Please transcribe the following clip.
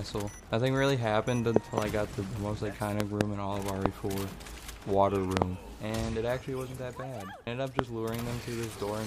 castle. Nothing really happened until I got to the most iconic room in all of RE4, water room. And it actually wasn't that bad. I ended up just luring them through this door and